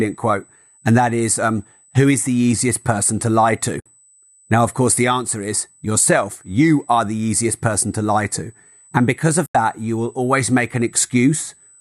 brilliant quote, and that is, um, Who is the easiest person to lie to? Now, of course, the answer is yourself. You are the easiest person to lie to. And because of that, you will always make an excuse